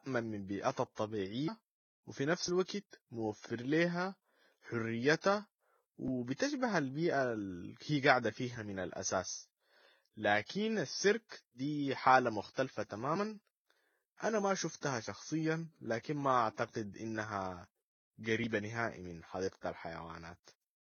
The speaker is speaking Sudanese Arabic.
أامن من بيئتها الطبيعية و في نفس الوقت موفر ليها حريتها و بتشبه البيئة الهي قاعدة فيها من الأساس، لكن السيرك دي حالة مختلفة تماما أنا ما شفتها شخصيا، لكن ما أعتقد إنها قريبة نهائي من حديقة الحيوانات.